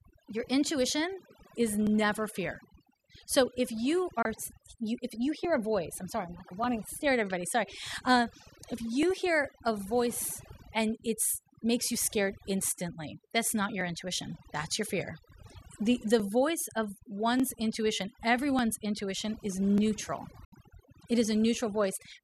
your intuition is never fear so if you are you if you hear a voice i'm sorry i'm like wanting to stare at everybody sorry uh, if you hear a voice and it's makes you scared instantly that's not your intuition that's your fear the the voice of one's intuition everyone's intuition is neutral it is a neutral voice